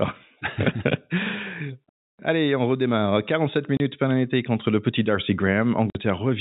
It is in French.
ça. Allez, on redémarre. 47 minutes pénalité contre le petit Darcy Graham. Angleterre revient